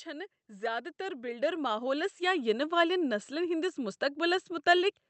چھنہٕ زیٛادٕ تر بلڈر ماحولس یا ینہٕ والین نسلن ہنٛدس مستقبلس متعلق